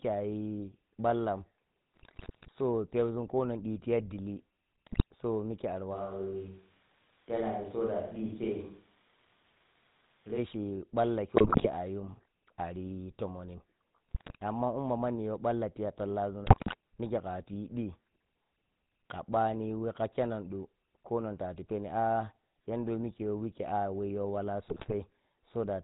ayi ballan so pep zun konon ɗhi tiya dili so mike ari wawuyi penani so that ɗhi kei rashi ballakei who mike ayun ariyi tomonna amma umma mano yo bani whe ka khenando ko non ta ta watu peni ah, yanda who mike yowikei yowala sosai so dat